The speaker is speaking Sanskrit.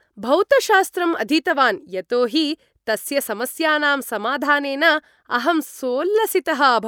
भौतशास्त्रम् अधीतवान् यतो हि तस्य समस्यानां समाधानेन अहं सोल्लसितः अभवम्।